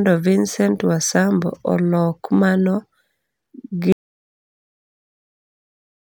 mondo Vincent Wasambo olok mano gi